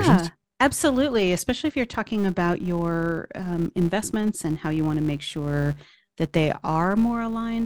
conversations? Absolutely, especially if you're talking about your um, investments and how you want to make sure that they are more aligned